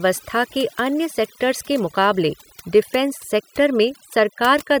के अन्य सेक्टर्स के मुक़ाबले डिफेंस सेक्टर में सरकार का